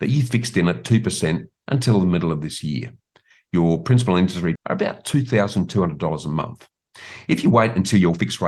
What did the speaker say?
that you fixed in at 2% until the middle of this year. Your principal interest are about $2,200 a month. If you wait until your fixed